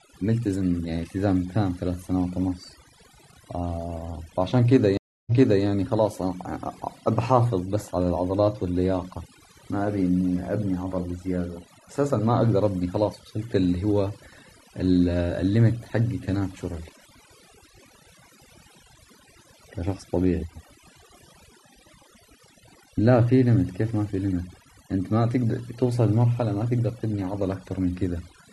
ملتزم يعني التزام تام ثلاث سنوات ونص آه فعشان كذا يعني خلاص أ- أ- بحافظ بس على العضلات واللياقة ما أبي إني أبني عضل زيادة أساسا ما أقدر أبني خلاص وصلت اللي هو ال- الليمت حقي كناتشورال كشخص طبيعي لا في ليمت كيف ما في ليمت أنت ما تقدر توصل لمرحلة ما تقدر تبني عضل أكثر من كذا